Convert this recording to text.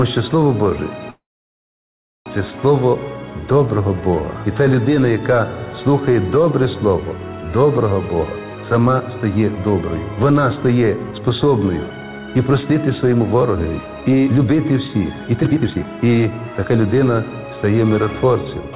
що Слово Боже це слово доброго Бога. І та людина, яка слухає добре слово, доброго Бога, сама стає доброю. Вона стає способною і простити своєму ворогові, і любити всіх, і терпіти всіх. І така людина стає миротворцем.